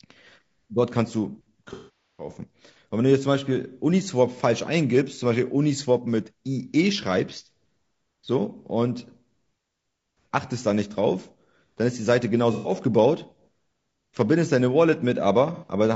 Dort kannst du kaufen. Und wenn du jetzt zum Beispiel Uniswap falsch eingibst, zum Beispiel Uniswap mit IE schreibst, so, und achtest da nicht drauf, dann ist die Seite genauso aufgebaut verbindest deine Wallet mit aber, aber dann